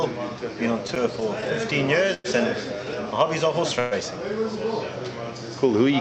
Been on tour for 15 years and my hobbies are horse racing. Cool. Who are you